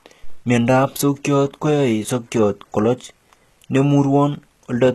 Miondap sokiot koyoe sokyot koloch nemurwon